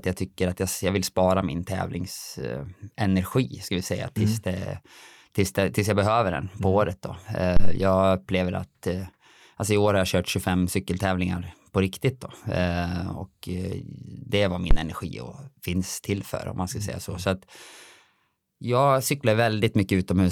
att jag tycker att jag, vill spara min tävlingsenergi, ska vi säga, mm. tills, mm. det, tills, det, tills jag behöver den på mm. året. Då. jag upplever att Alltså i år har jag kört 25 cykeltävlingar på riktigt då. och det var min energi och finns till för om man ska säga så. Mm. så att, jag cyklar väldigt mycket utomhus